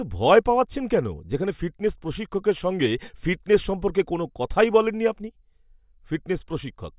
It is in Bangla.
ভয় পাওয়াচ্ছেন কেন যেখানে ফিটনেস প্রশিক্ষকের সঙ্গে ফিটনেস সম্পর্কে কোনও কথাই বলেন নি আপনি! ফিটনেস প্রশিক্ষক